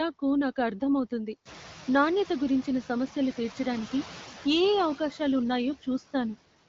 చిరాకు నాకు అర్థమవుతుంది, నాణ్యత గురించిన సమస్యలు తీర్చటానికి ఏఏ అవకాశాలు ఉన్నాయో చూస్తాను.